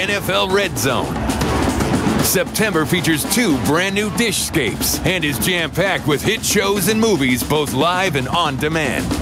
NFL Red Zone. September features two brand new dishscapes and is jam packed with hit shows and movies, both live and on demand,